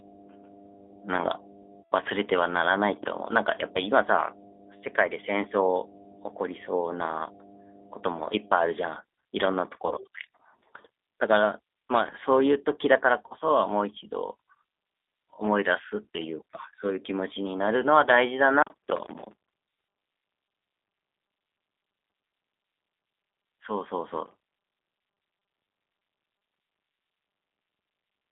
うんなんか、忘れてはならないと思う。なんか、やっぱり今さ、世界で戦争起こりそうなこともいっぱいあるじゃん。いろんなところで。だから、まあ、そういう時だからこそ、もう一度思い出すっていうか、そういう気持ちになるのは大事だなとは思う。そうそうそう。